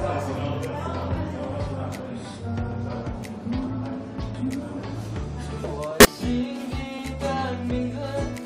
我心底的名字。